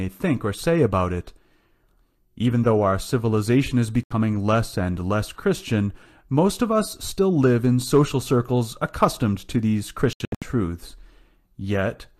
may think or say about it. Even though our civilization is becoming less and less Christian, most of us still live in social circles accustomed to these Christian truths. Yet,